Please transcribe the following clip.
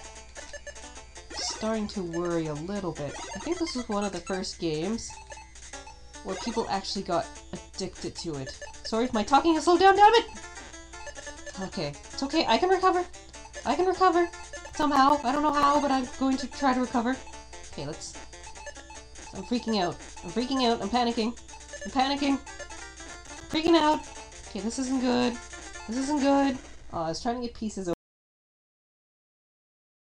starting to worry a little bit. I think this was one of the first games where people actually got addicted to it. Sorry if my talking has slowed down, damn it! Okay, it's okay, I can recover! I can recover! Somehow, I don't know how, but I'm going to try to recover. Okay, let's... I'm freaking out. I'm freaking out, I'm panicking. I'm panicking! I'm freaking out! Okay, this isn't good. This isn't good. Oh, I was trying to get pieces over